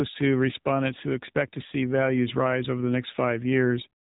to respondents who expect to see values rise over the next five years.